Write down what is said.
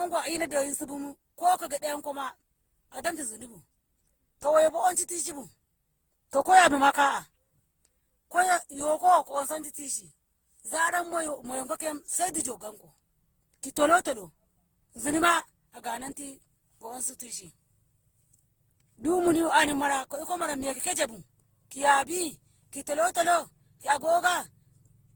go a ina de'insubumu leko geɗenkoma a damta zunibu to goiye ko oni tishibu aibama ka'a koi- yoko ko onshensu tishi zaran moyonko koi dai jijo gamko ki talotalo zunima a agananti go onsu tishi du muni ana mara, ko iko mara miya ko kaje ki yabi, ki talotalo, ki agoga